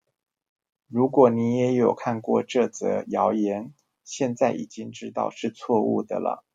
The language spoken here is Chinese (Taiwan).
如果你也有看過這則謠言，現在已經知道是錯誤的了